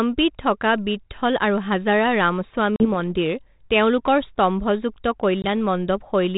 হাম্পিত থকা বিট্ঠল আৰু হাজাৰা ৰামস্বামী মন্দিৰ তেওঁলোকৰ স্তম্ভযুক্ত কল্যাণমণ্ডপ শৈলীৰ